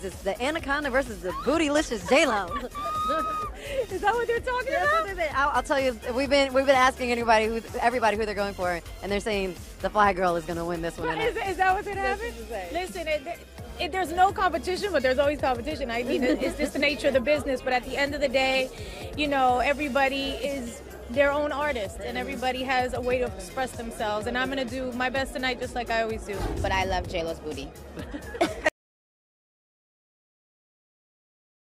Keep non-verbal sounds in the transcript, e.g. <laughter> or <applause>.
It's the anaconda versus the bootylicious J Lo. <laughs> Is that what they're talking about? I'll, I'll, tell you, we've been we've been asking anybody who everybody who they're going for, and they're saying the fly girl is going to win this one. Is, is, that what's going to happen? Listen, it, it, there's no competition, but there's always competition. I mean, it's just the nature of the business. But at the end of the day, you know, everybody is their own artist and everybody has a way to express themselves and I'm gonna do my best tonight just like I always do. But I love J-Lo's booty. booty